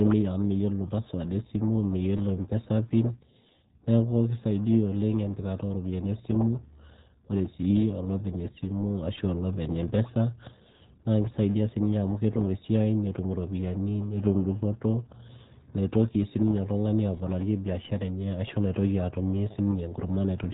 amu mayiolo password e simu mayiolo empesa pin neeku keisaidia oleng empikata ooropiyiani esimu ore sii olopeny esimu ashua olopeny empesa naa keisaidia sii ninye amu ketum esiai netum iropiyiani netum dupoto neitoki sii ninye oltung'ani aponarie biashara enye ashua atumie sii ninye enkurma naitotie